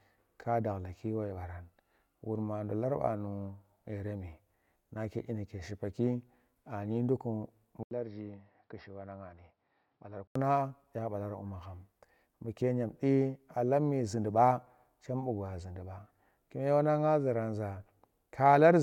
ka dakh laki woi baran wut ma ndolar banu yeremi nake dyi nuke shipaki anyi ndukku bu larji kushi wananga ni dyina dya balar bu magham buke dyemdi a lapmi zundi ba chem bu gwa zundi ba kume wanang nga a zuran kalar